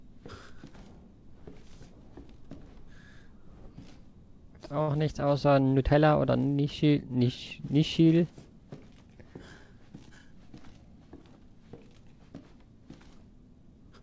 Auch nichts außer Nutella oder Nischil. Nisch, Nishil.